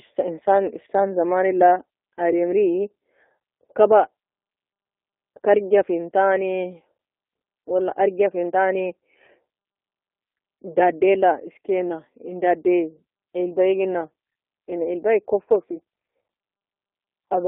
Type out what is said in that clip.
esan زمان la kaba karga fentani ولا arga fen tani dadei la eskana en dadie علبة egena en علبة koffa fi agar